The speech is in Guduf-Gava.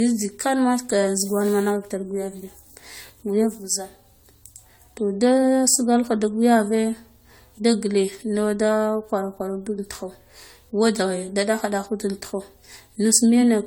zikan nafska zugwanna nagh batar biya guyau mbhizal toh da sugwalkha da guyave da ngle na da kwar kwarra diɗitkho wadaghe dagha dagha ude in tugho nus yane mene